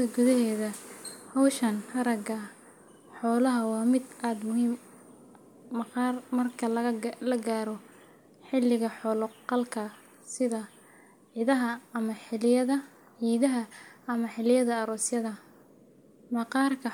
gudaheeda, hawsha haragga xoolaha waa mid aad u muhiima marka la gaaro xilliga xoolo-qalka sida Ciidaha ama xilliyada aroosyada. Maqaarka